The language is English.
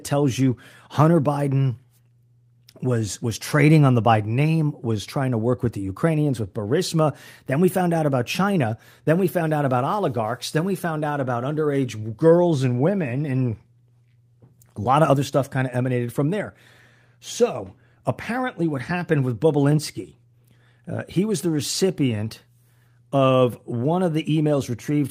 tells you Hunter Biden was was trading on the Biden name, was trying to work with the Ukrainians, with Burisma. Then we found out about China. Then we found out about oligarchs. Then we found out about underage girls and women, and a lot of other stuff kind of emanated from there. So apparently, what happened with Bobulinski, uh, he was the recipient of one of the emails retrieved